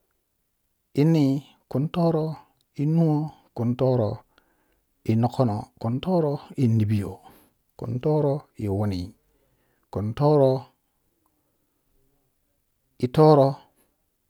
yi nii kuntoro yi nuwo kuntoro yi nokono kuntoro yi nibiyo kuntoro yi wuni kuntoro yi toro